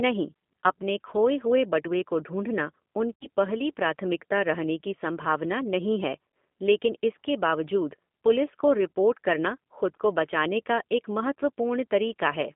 नहीं, अपने खोए हुए बटुए को ढूंढना उनकी पहली प्राथमिकता रहने की संभावना नहीं है, लेकिन इसके बावजूद, पुलिस को रिपोर्ट करना खुद को बचाने का एक महत्वपूर्ण तरीका है।